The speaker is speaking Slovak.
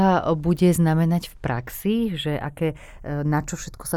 bude znamenať v praxi, že aké, na čo všetko sa